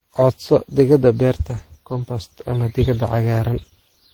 Codso digada beerta, compost, ama digada cagaaran."